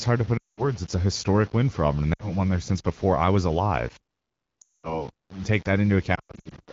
hard to put words. It's a historic win for Auburn, and they won there since before I was alive. take that into account. And